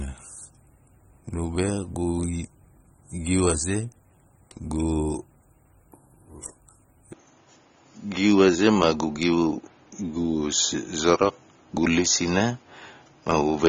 Nu be giu giu a ze, gu. gu a ze ma gu gu- gu zarak, gu lis sina ma gu